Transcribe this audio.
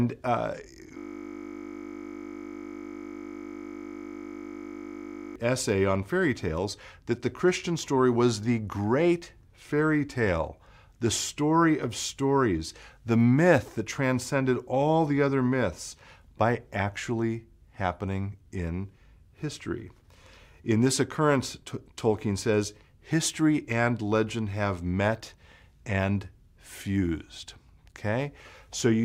And uh, essay on fairy tales that the Christian story was the great fairy tale, the story of stories, the myth that transcended all the other myths by actually happening in history. In this occurrence, T Tolkien says, history and legend have met and fused. Okay? So, you,